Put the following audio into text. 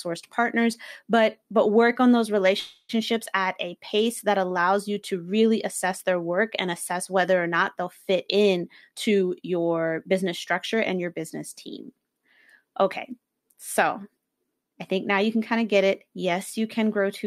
outsourced partners but but work on those relationships at a pace that allows you to really assess their work and assess whether or not they'll fit in to your business structure and your business team okay so I think now you can kind of get it. Yes, you can grow too